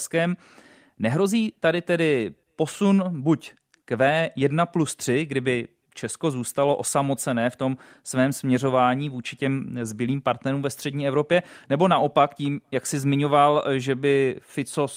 Maďarskem. Nehrozí tady tedy posun buď k V1 plus 3, kdyby Česko zůstalo osamocené v tom svém směřování vůči těm zbylým partnerům ve střední Evropě, nebo naopak tím, jak si zmiňoval, že by Fico s